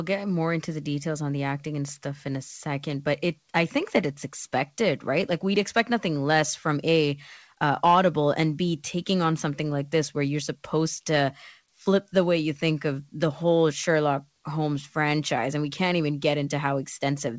get more into the details on the acting and stuff in a second but it i think that it's expected right like we'd expect nothing less from a uh, audible and b taking on something like this where you're supposed to flip the way you think of the whole sherlock Holmes franchise, and we can't even get into how extensive